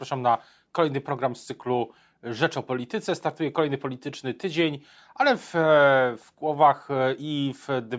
zapraszam na kolejny program z cyklu Rzecz o Polityce. Startuje kolejny polityczny tydzień, ale w, w głowach e, i w